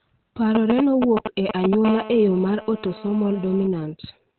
Parore nowuok e anyuola e yo mar autosomal dominant